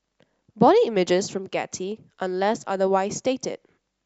body images from Getty unless otherwise stated